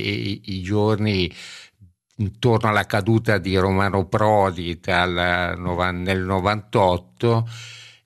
i, i giorni intorno alla caduta di Romano Prodi dal, nel 98,